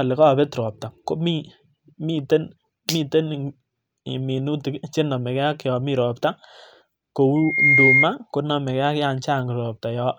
ale kobet ropta komiten minutik chenomege ak yomi ropta kou nduma konomege ak yan chang ropta yon